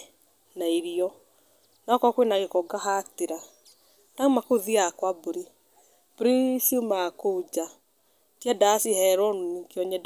na irio. No okorwo kwĩna gĩko ngahatĩra. Ndauma kũu thiaga kwa mbũri. Mbũri ciumaga kũu nja, ndiendaga ciherwo rumu nĩkĩo nyendaga